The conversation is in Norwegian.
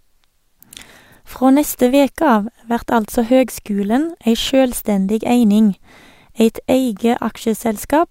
Frå neste veke av vert altså høgskulen ei sjølvstendig eining, eit eige aksjeselskap